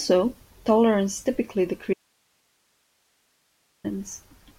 Also, tolerance typically decreases abstinence.